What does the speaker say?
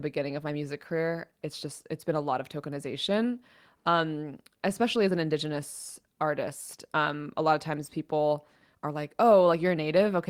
beginning of my music career it's just it's been a lot of tokenization um, especially as an indigenous artist um, a lot of times people are like oh like you're native okay